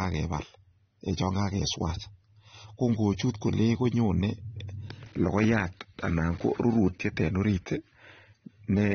kagebal, ee chon kageswach. Ko ngochut kolei konyonei logoiyat anan ko rurutiet en orit ne